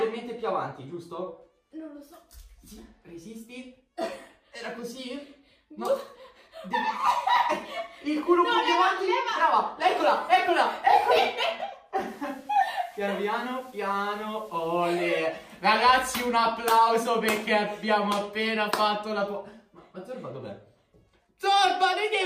leggermente più avanti, giusto? Non lo so. Sì, resisti? Era così? No. Devi... Il culo no, un po' più avanti. Brava, eccola, eccola, eccola. piano piano, piano, ole. Ragazzi, un applauso perché abbiamo appena fatto la... tua... ma, ma Zorba dov'è? Zorba, noi devi